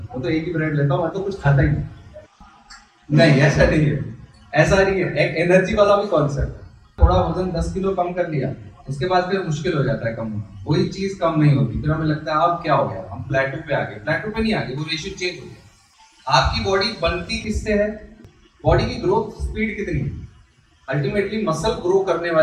मैं तो एक ही ब्रेड लेता हूँ मैं तो कुछ खाता ही नहीं नहीं ऐसा नहीं है ऐसा नहीं है एक एनर्जी वाला भी कॉन्सेप्ट थोड़ा वजन दस किलो कम कर लिया उसके बाद फिर मुश्किल हो जाता है कम होना वही चीज कम नहीं होती फिर हमें लगता है अब क्या हो गया हम प्लेटो पे आ गए प्लेटो पे नहीं आ गए वो रेशियो चेंज हो गया आपकी बॉडी बनती किससे है बॉडी की ग्रोथ स्पीड कितनी है अल्टीमेटली मसल ग्रो करने